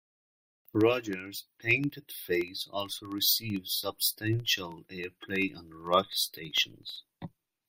Rodgers' "Painted Face" also received substantial airplay on rock stations.